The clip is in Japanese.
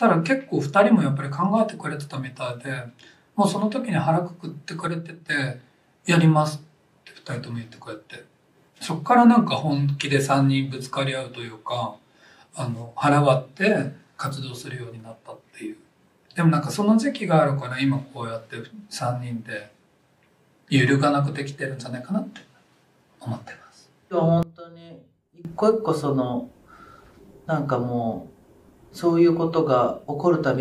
たら結構2人もやっぱり考えてくれてたみたいでもうその時に腹くくってくれててやりますって2人とも言ってくれてそっからなんか本気で3人ぶつかり合うというかあの腹割って活動するようになったっていうでもなんかその時期があるから今こうやって3人で揺るがなくできてるんじゃないかなって思ってます。いや本当に一個一個そのなんかもうそういうことが起こるたび